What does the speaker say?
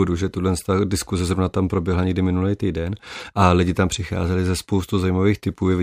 důvodu, že tuhle diskuze zrovna tam proběhla někdy minulý týden a lidi tam přicházeli ze spoustu zajímavých typů, je